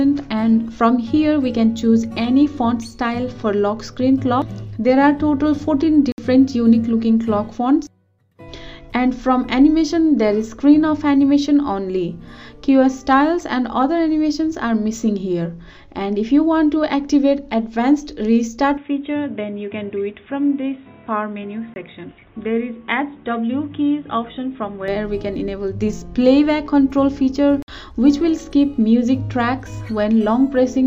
and from here we can choose any font style for lock screen clock. There are total 14 different unique looking clock fonts and from animation there is screen of animation only QS styles and other animations are missing here and if you want to activate advanced restart feature then you can do it from this power menu section there is HW keys option from where we can enable this playback control feature which will skip music tracks when long pressing